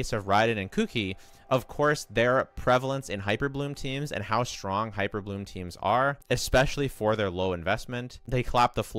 of Raiden and Kuki, of course, their prevalence in Hyperbloom teams and how strong Hyperbloom teams are, especially for their low investment, they clap the